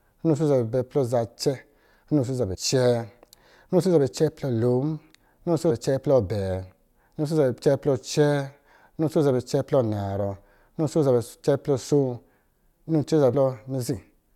runo asoo ɔsɔ̄ zabɛ abɛɛ plɔ zacɛ, runo asoo ɔsɔ̄ zabɛ acɛɛ runo asoo ɔsɔ̄ zabɛ acɛɛ plɔ lo, runo asoo zabɛ acɛɛ plɔ abɛɛ, runo asoo ɔsɔ̄ zabɛ acɛɛ plɔ acɛɛ, runo asoo ɔsɔ̄ zabɛ acɛɛ plɔ anan, runo asoo ɔsɔ̄ zabɛ acɛɛ plɔ asoo, runo asoo ɔsɔ̄ zabɛ plɔ mizi,